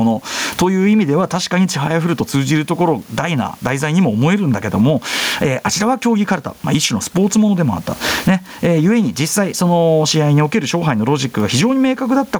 のという意味では確かに「ちはやふる」と通じるところ大な題材にも思えるんだけども、えー、あちらは競技かるた、まあ、一種のスポーツものでもあった、ねえー、ゆえに実際その試合における勝敗のロジックが非常に明確だった